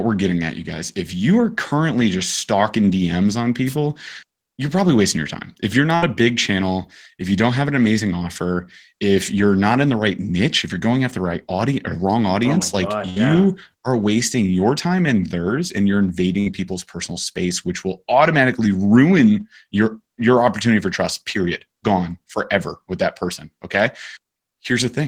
we're getting at, you guys. If you are currently just stalking DMs on people, you're probably wasting your time. If you're not a big channel, if you don't have an amazing offer, if you're not in the right niche, if you're going after the right audience or wrong oh audience, oh like God, you yeah. are wasting your time and theirs and you're invading people's personal space which will automatically ruin your your opportunity for trust period. Gone forever with that person, okay? Here's the thing.